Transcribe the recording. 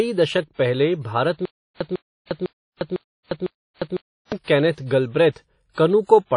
कई दशक पहले, भारत केनेथ गलब्रेथ, कनु को